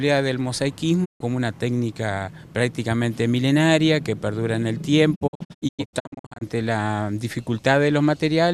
del mosaicismo como una técnica prácticamente milenaria que perdura en el tiempo y estamos ante la dificultad de los materiales,